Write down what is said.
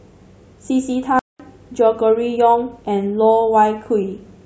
C C Tan Gregory Yong and Loh Wai Kiew